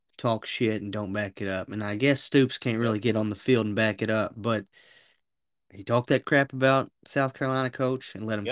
talk shit and don't back it up. And I guess Stoops can't really get on the field and back it up, but he talked that crap about South Carolina coach and let him yep.